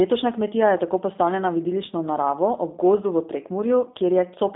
Letošnja Kmetija je tako postavljena v idilično naravo ob gozdu v Prekmurju, kjer je